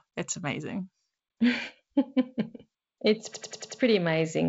It's amazing. it's pretty amazing.